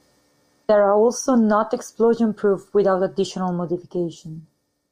They are also not explosion proof without additional modifications.